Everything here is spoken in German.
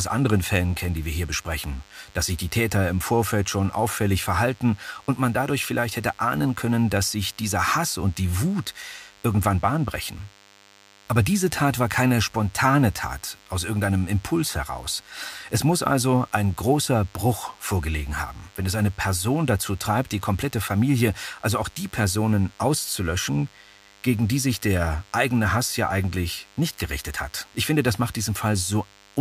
aus anderen Fällen kennen, die wir hier besprechen, dass sich die Täter im Vorfeld schon auffällig verhalten und man dadurch vielleicht hätte ahnen können, dass sich dieser Hass und die Wut irgendwann Bahn brechen. Aber diese Tat war keine spontane Tat aus irgendeinem Impuls heraus. Es muss also ein großer Bruch vorgelegen haben, wenn es eine Person dazu treibt, die komplette Familie, also auch die Personen auszulöschen, gegen die sich der eigene Hass ja eigentlich nicht gerichtet hat. Ich finde, das macht diesen Fall so